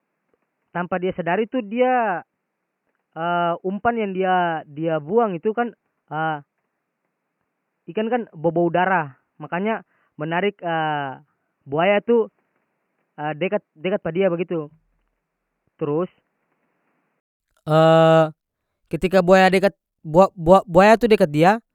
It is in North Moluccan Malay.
tanpa dia sadari tu dia umpan yang dia- dia buang itu kan ikan kan bobou darah makanya menarik buaya tu dekat- dekat pa dia bagitu turus ketika buaya dekat bua bua- buaya tu dekat dia-